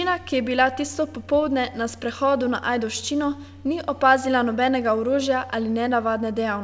ki je bila tisto popoldne na sprehodu na Ajdovščino, ni opazila nobenega orožja ali nenavadne